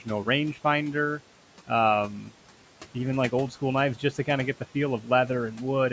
no rangefinder, um, even like old school knives, just to kind of get the feel of leather and wood